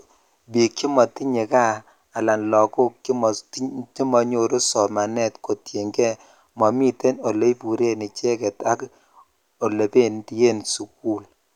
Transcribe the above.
biik chemotinye kaa alaan lokok chemotinye chemonyoru somanet kotienge momiten oleburen icheket ak olebendien sukul.